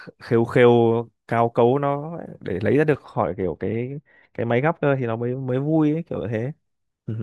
khêu khêu cao cấu nó để lấy ra được khỏi kiểu cái cái máy gấp cơ thì nó mới mới vui ấy, kiểu thế